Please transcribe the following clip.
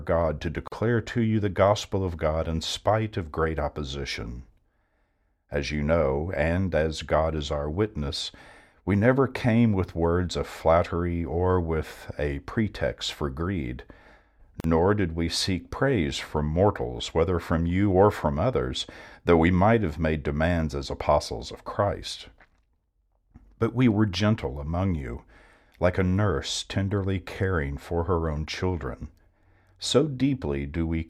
God to declare to you the gospel of God in spite of great opposition. As you know, and as God is our witness, we never came with words of flattery or with a pretext for greed, nor did we seek praise from mortals, whether from you or from others, though we might have made demands as apostles of Christ. But we were gentle among you like a nurse tenderly caring for her own children. So deeply do we